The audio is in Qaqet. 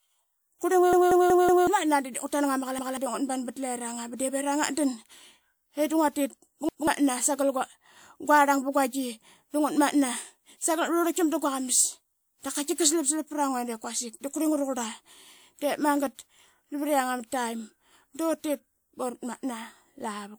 de ngutmatan da diip ngu tanang ama qalainga vat lirang ba divirang ngat dan. De da nguatit ba ngut matna sagal gua arlang ba guagi i ngut matna sagal ngat ba rlurluitam da guaqamas da guaqamas da qaitkik da qaitkik slap slap prangua i de quasik de diip qurlingaua. De magat da vriana ama taim dutit